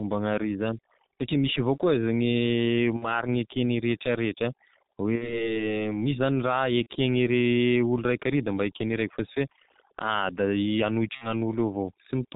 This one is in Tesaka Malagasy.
momba gn'ary zany, satria misy avao koa aza gne marigny eken'ny retraretra hoe misy zany raha eken'iry olo raiky ry da mba ekegne raiky fa sy hoe ha da hagnohitry gn'an'olo avao sy